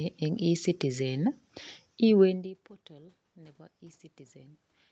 eng e-citizen, iwendi portal nepo e-citizen